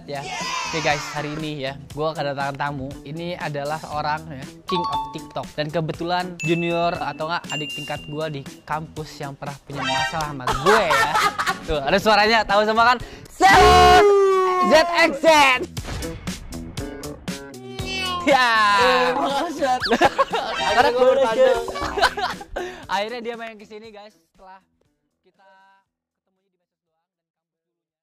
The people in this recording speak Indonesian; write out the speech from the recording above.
ya. Oke guys, hari ini ya, gue kedatangan tamu. Ini adalah seorang ya, king of TikTok. Dan kebetulan junior atau enggak adik tingkat gue di kampus yang pernah punya masalah sama gue ya. Tuh, ada suaranya. Tahu semua kan? ZXZ. Ya. Eh, Karena gue bertandang. Akhirnya dia main ke sini guys setelah kita ketemunya di message doang dan kampus bener, dulunya.